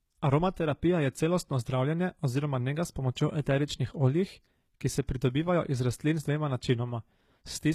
Aromaterapija je celostno zdravljenje oziroma nega s pomočjo eteričnih oljih, ki se pridobivajo iz rastlin z dvema načinoma, s